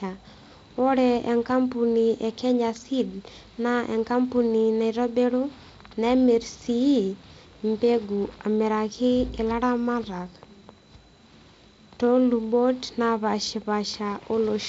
. Ore enkampuni ekenya seed naa enkampuni naitobiru nemir sii]cs] mbegu amiraki ilaramatak tolubot napashapasha olosho